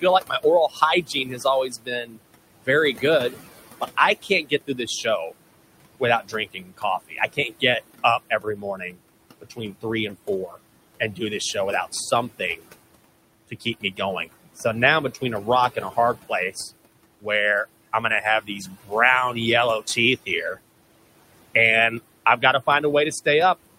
feel like my oral hygiene has always been very good, but I can't get through this show without drinking coffee. I can't get up every morning between three and four and do this show without something to keep me going. So now I'm between a rock and a hard place where I'm going to have these brown yellow teeth here and I've got to find a way to stay up.